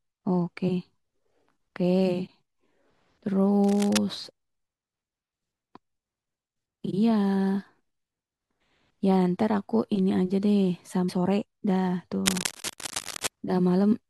Oke, oke. Terus, iya. Ya ntar aku ini aja deh, sampai sore. Dah tuh, dah malam.